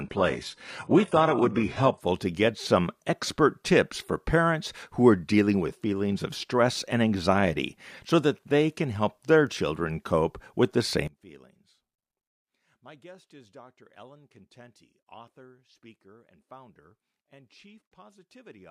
in place, we thought it would be helpful to get some expert tips for parents who are dealing with feelings of stress and anxiety so that they can help their children cope with the same feelings. My guest is Dr. Ellen Contenti, author, speaker, and founder, and Chief Positivity